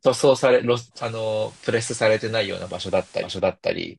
塗装され、ロスちゃんと、あの、プレスされてないような場所だったり、